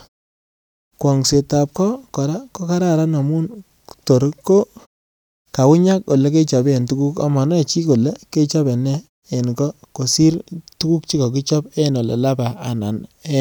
Kwong'setab koraa koraran amun tor ko kaunyak ole kechoben tuguk amo noe chi kolee kechobe nee en ko kosir tuguk che kokichob en ole lapai anan